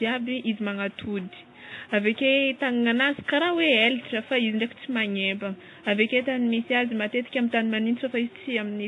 jiaby izy magnatody, aveke tagnan'azy kara hoe elatra fa izy ndraiky tsy magnembana, aveke tany misy azy matetika amy tany magnintsy fa izy tsy amin'ny